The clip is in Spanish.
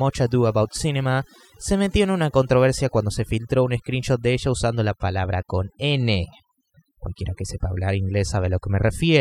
Much Ado About Cinema se metió en una controversia cuando se filtró un screenshot de ella usando la palabra con N. Cualquiera que sepa hablar inglés sabe a lo que me refiero.